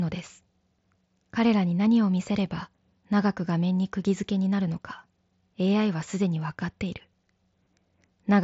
のです。彼らに何を見せれば長く画面に釘付けになるのか。AI はすでに分かっている。長